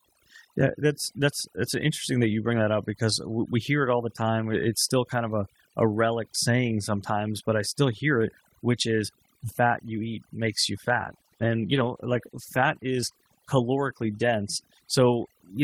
Yeah, that's that's it's interesting that you bring that up because we hear it all the time. It's still kind of a a relic saying sometimes, but I still hear it, which is fat you eat makes you fat. And you know, like fat is calorically dense. So, you